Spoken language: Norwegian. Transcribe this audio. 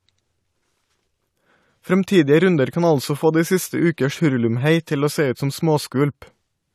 Fremtidige runder kan altså få de siste ukers hurlumhei til å se ut som småskvulp.